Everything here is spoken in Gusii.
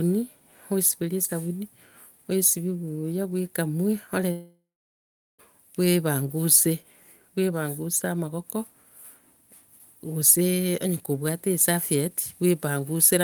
oisiberie esabuni, oesibia buuya buya oekamue, orente bwebanguse, bwebanguse amagoko gosee onya ko obwate esafiet, bwebangusera